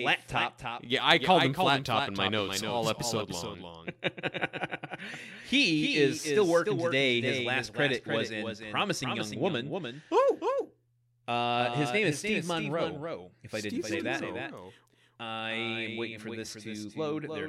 Flat Top. Yeah, I called him Flat Top in my notes all episode long. he is still working today. His last credit was in Promising Young Woman. Oh, uh, his name is Steve Monroe. If I Steve didn't say Monroe. that, I am waiting for this to load.